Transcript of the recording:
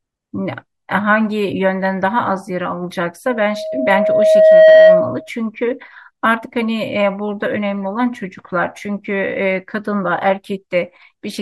ne- hangi yönden daha az yara alacaksa ben bence o şekilde olmalı. Çünkü artık hani e, burada önemli olan çocuklar. Çünkü e, kadın da erkek de bir